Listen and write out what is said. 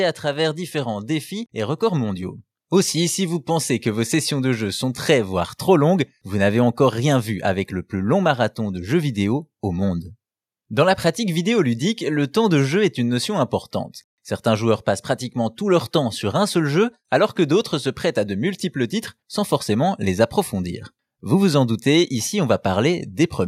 à travers différents défis et records mondiaux. Aussi, si vous pensez que vos sessions de jeu sont très voire trop longues, vous n'avez encore rien vu avec le plus long marathon de jeu vidéo au monde. Dans la pratique vidéoludique, le temps de jeu est une notion importante. Certains joueurs passent pratiquement tout leur temps sur un seul jeu, alors que d'autres se prêtent à de multiples titres sans forcément les approfondir. Vous vous en doutez, ici on va parler des